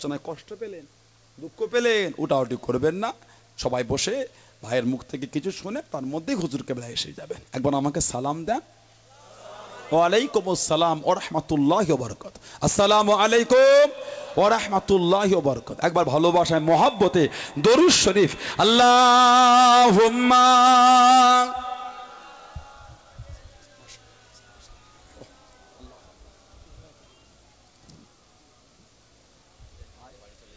আলোচনায় কষ্ট পেলেন দুঃখ পেলেন উটাউটি করবেন না সবাই বসে ভাইয়ের মুখ থেকে কিছু শুনে তার মধ্যেই হুজুরকে বেলায় এসে যাবেন একবার আমাকে সালাম দেন ওয়ালাইকুম আসসালাম ওরহমতুল্লাহ বরকত আসসালামু আলাইকুম ওরহমতুল্লাহ বরকত একবার ভালোবাসায় মহাব্বতে দরুজ শরীফ আল্লাহ